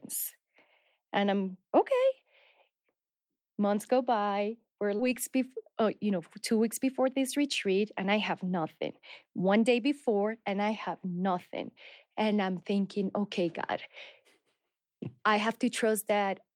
And I'm okay months go by. We're like weeks before, uh, you know, two weeks before this retreat, and I have nothing. One day before, and I have nothing. And I'm thinking, okay, God, I have to trust that